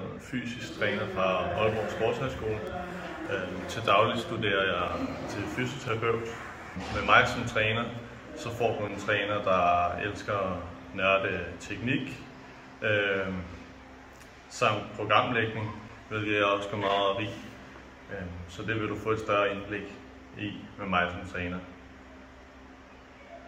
fysisk træner fra Aalborg Sportshøjskole. Øh, til daglig studerer jeg til fysioterapeut. Med mig som træner, så får du en træner, der elsker nørde teknik, øh, samt programlægning, hvilket jeg også går meget rig. Øh, så det vil du få et større indblik i med mig som træner.